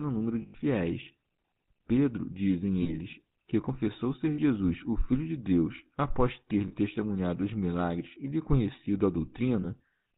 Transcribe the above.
número fiéis. Pedro, dizem eles, que confessou ser Jesus, o Filho de Deus, após ter-lhe testemunhado os milagres e lhe conhecido a doutrina,